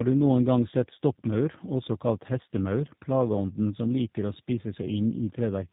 du noen gang sett stokkmaur , også kalt hestemaur, plageånden som liker å spise seg inn i treverket?